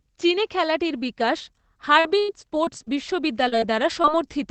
চীনে খেলাটির বিকাশ হারবিন স্পোর্ট বিশ্ববিদ্যালয় দ্বারা সমর্থিত।